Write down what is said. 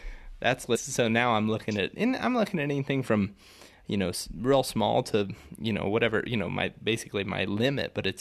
that's what's so now I'm looking at and I'm looking at anything from you know real small to you know whatever you know my basically my limit but it's